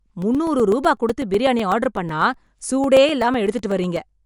முந்நூறு ரூபா கொடுத்து பிரியாணி ஆர்டர் பண்ணா சூடே இல்லாம எடுத்துட்டு வர்றீங்க